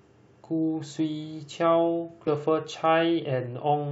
Khoo Swee Chiow Christopher Chia and Ong